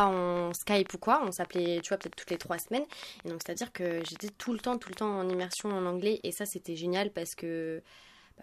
en Skype ou quoi. On s'appelait, tu vois, peut-être toutes les trois semaines. Et donc, c'est-à-dire que j'étais tout le temps, tout le temps en immersion en anglais, et ça, c'était génial parce que bah,